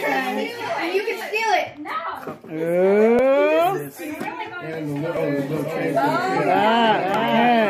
You can steal it. No. Ooh. And the oh, little Ah, okay.